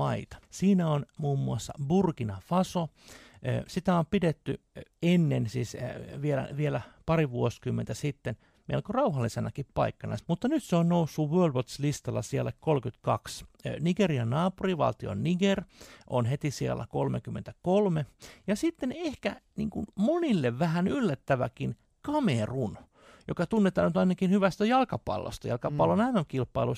maita. Siinä on muun muassa Burkina Faso, Eh, sitä on pidetty eh, ennen siis eh, vielä, vielä pari vuosikymmentä sitten melko rauhallisenakin paikkana, mutta nyt se on noussut World Watch-listalla siellä 32. Nigerian naapurivaltio Niger on heti siellä 33. Ja sitten ehkä niin kuin monille vähän yllättäväkin Kamerun – joka tunnetaan nyt ainakin hyvästä jalkapallosta, jalkapallon mm. kilpailusta